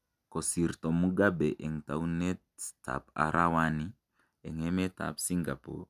kosirto Mugabe eng taunet ab arawaani eng emet ab Sungapore